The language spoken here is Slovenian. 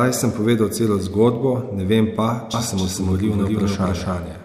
sem povedal celo zgodbo, ne vem pa, če sem odgovoril na vprašanje.